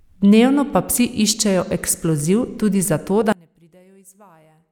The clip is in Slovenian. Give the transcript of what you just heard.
Dnevno pa psi iščejo eksploziv, tudi zato da ne pridejo iz vaje.